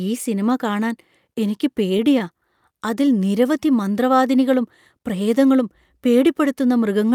ഈ സിനിമ കാണാൻ എനിക്ക് പേടിയാ. അതിൽ നിരവധി മന്ത്രവാദിനികളും പ്രേതങ്ങളും പേടിപ്പെടുത്തുന്ന മൃഗങ്ങളുമുണ്ട്.